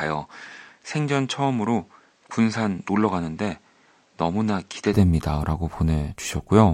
가요. 생전 처음으로 군산 놀러 가는데 너무나 기대됩니다. 라고 보내주셨고요.